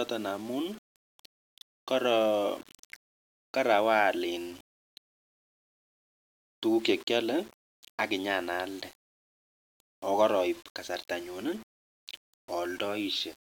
amune?